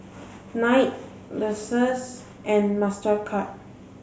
Knight Lexus and Mastercard